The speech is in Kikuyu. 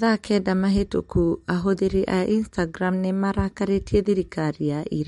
kenda mahĩtũku ahũthĩri a Instagram nĩ marakarĩtie thirikari ya